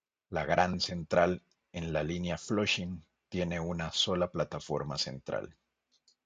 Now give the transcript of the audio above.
La Grand Central en la línea Flushing tiene una sola plataforma central.